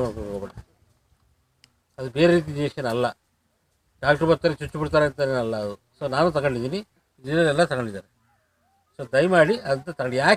ಮಾಡ್ಕೊಂಡು ಹೋಗ್ಬೇಡ ಅದು ಬೇರೆ ರೀತಿ ಇಂಜೆಕ್ಷನ್ ಅಲ್ಲ ಡಾಕ್ಟ್ರು ಬರ್ತಾರೆ ಚುಚ್ಚು ಬಿಡ್ತಾರೆ ಅಲ್ಲ ಅದು ಸೊ ನಾನು ತಗೊಂಡಿದ್ದೀನಿ ಜನರೆಲ್ಲ ತಗೊಂಡಿದ್ದಾರೆ ಸೊ ದಯಮಾಡಿ ಅಂತ ತಗೊಂಡು